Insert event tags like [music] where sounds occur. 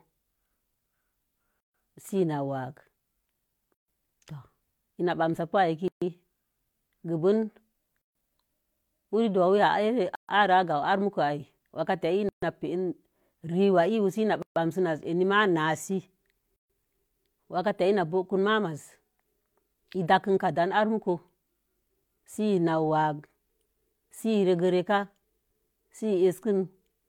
Sə n nəuwakə [unintelligible] i na bansə kə a akə. giben urir dowu' i i aren a ganwu'u arə mukə aii. Wakə a pe'a'néí rewu wa iwu sə ii bansən n kə, é nima ma nasəi. Wake tə i bokon ma'am maiz, é dakə kə dan are muko. Sə ii nawu wakéék, sə i rege reka sə í aká.